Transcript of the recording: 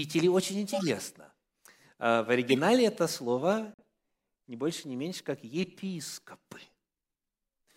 очень интересно. А, в оригинале это слово не больше, не меньше, как епископы.